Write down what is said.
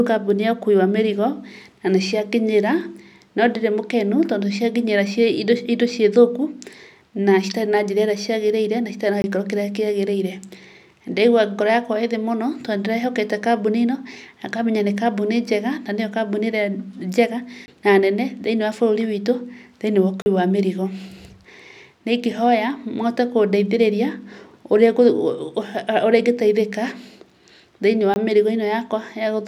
kambuni ya ũkuwi wa mĩrigo na nĩcianginyĩra, nondirĩ mũkenu, tondũ cianginyĩra indo ciĩthũku, na citarĩ na njĩra ĩrĩa ciagĩrĩire, na itarĩ na gĩkĩro kĩrĩa kĩagĩrĩire. Ndĩraigua ngoro yakwa ĩthĩ mũno, tondũ ndĩrehokete kambuni ĩno, na ngamenya nĩ kambuni njega, na nĩyo kambuni njega na nene, thĩinĩ wa bũrũri witũ, thĩinĩ wa ũkuwi wa mĩrigo. Nĩ ingĩhoya mũhote kũndeithĩrĩria ũrĩa ingĩteithĩka thĩinĩ wa mĩrigo ĩno yakwa gũthũka,